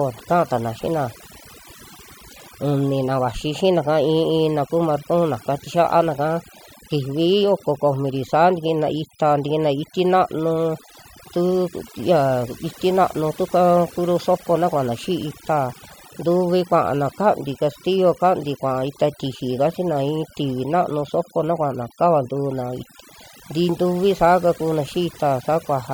kaa tana xiina uni'na vaxi i'i i'ina kuu marton naka tixiana'ka, kifi oko komi'ri saa tikina ita, tikina iti naanu tu xaa iti naanu tuka kuru sokona kuana xii ita, ntuvi kuana kanti castillo kuaa ita tiji kachina i'i tivi nanu sokona kuana kava ntuuna ntii ntuvi saa kakuna xii ita saa kuaja,